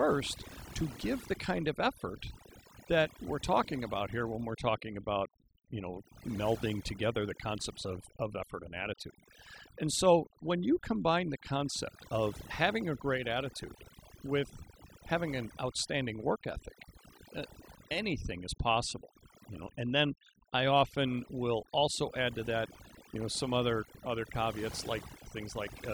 first to give the kind of effort that we're talking about here when we're talking about, you know, melding together the concepts of, of effort and attitude. And so when you combine the concept of having a great attitude with having an outstanding work ethic, uh, anything is possible you know and then i often will also add to that you know some other other caveats like things like uh,